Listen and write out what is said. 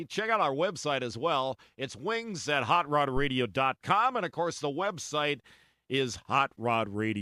Check out our website as well. It's wings at hotrodradio.com. And of course, the website is hotrodradio.com.